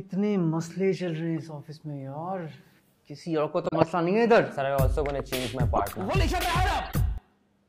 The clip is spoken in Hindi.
कितने मसले चल रहे हैं इस ऑफिस में यार किसी और को तो मसला नहीं है इधर sir I also gonna change my partner वो लिखा है आप